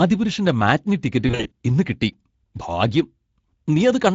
ആദിപുരുഷിന്റെ matinee ടിക്കറ്റുകൾ ഇന്ന് കിട്ടി. ഭാഗ്യം. നീ അത് കണ്ടോ?